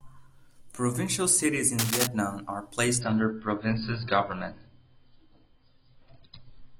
Provincial cities in Vietnam are placed under the province's government.